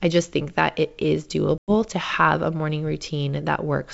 I just think that it is doable to have a morning routine that works